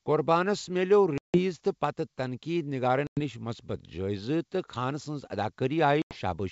قربانَس مِلٮ۪وٚو ریلیزٕ تہٕ پتہٕ تَنقیٖد نِگارَن نِش مثبت جٲیزٕ، تہٕ خانہٕ سٕنٛز اداکٲری آیہِ شابٲشی